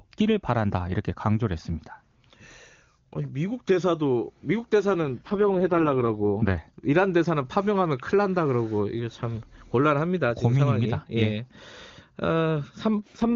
없기를 바란다. 이렇게 강조를 했습니다. 미국 대사도 미국 대사는 파병해 을 달라 그러고 네. 이란 대사는 파병하면 큰 난다 그러고 이게 참 곤란합니다. 지금 고민입니다. 상황이. 예. 예. 어, 삼, 삼성